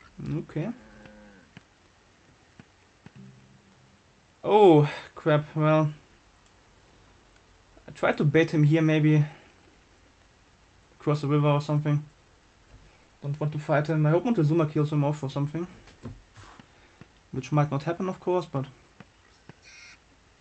Okay. Oh, crap, well... I tried to bait him here, maybe. Across the river or something. Don't want to fight him. I hope Montezuma kills him off or something. Which might not happen, of course, but...